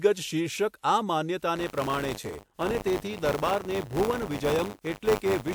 શીર્ષક આ માન્યતાને પ્રમાણે છે અને તેથી દરબારને ભુવન વિજયમ એટલે કે